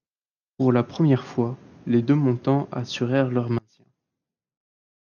Pour la première fois, les deux montants assurèrent leur maintien.